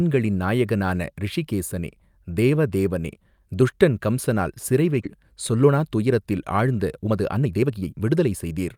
புலன்களின் நாயகனான ரிஷிகேஸனே தேவ தேவனே துஷ்டன் கம்சனால் சிறை சொல்லொணா துயரத்தில் ஆழ்ந்த உமது அன்னை தேவகியை விடுதலை செய்தீர்.